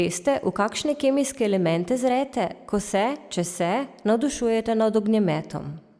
Veste v kakšne kemijske elemente zrete, ko se, če se, navdušujete nad ognjemetom?